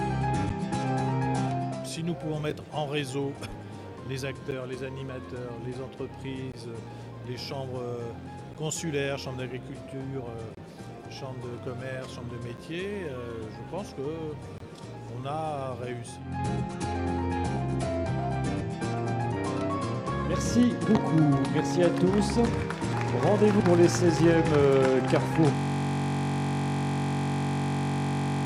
Si nous pouvons mettre en réseau les acteurs, les animateurs, les entreprises, les chambres consulaires, chambres d'agriculture, chambre de commerce, chambre de métier, euh, je pense qu'on a réussi. Merci beaucoup, merci à tous. Rendez-vous pour les 16e euh, Carrefour de